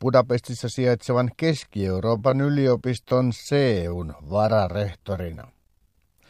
Budapestissa sijaitsevan Keski-Euroopan yliopiston CEUn vararehtorina.